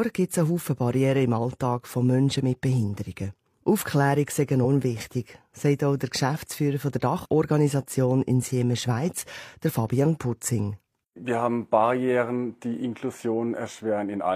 gibt es eine Haufen Barrieren im Alltag von Menschen mit Behinderungen. Aufklärung ist enorm wichtig, sagt auch der Geschäftsführer der Dachorganisation in Siemens Schweiz, der Fabian Putzing. Wir haben Barrieren, die Inklusion erschweren in